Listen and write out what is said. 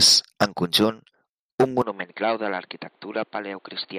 en conjunt, un monument clau de l'arquitectura paleocristiana.